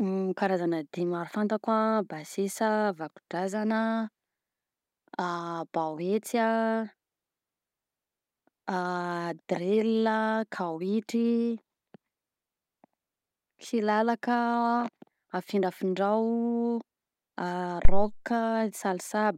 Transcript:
Ny karazana dihy maro fantako a: basea, vako-drazana, baoetsy a, drill, kawitry, kilalaka, afindrafindrao, rock, salsa,